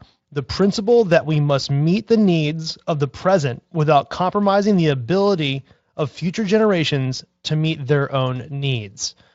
the principle that we must meet the needs of the present without compromising the ability of future generations to meet their own needs.